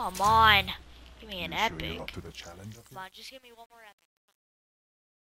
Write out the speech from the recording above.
on. Give me an you epic. Sure come on, just give me one more epic. Come on. Give me an epic.